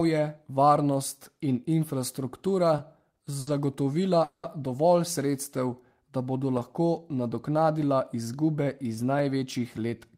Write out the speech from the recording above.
varnost in infrastruktura, zagotovila dovolj sredstev, da bodo lahko nadoknadila izgube iz največjih let